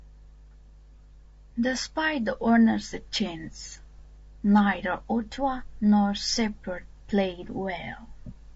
Despite the ownership changes, neither Ottawa nor Shreveport played well.